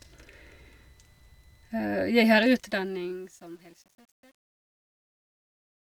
Jeg har utdanning som helsesøster og biolog.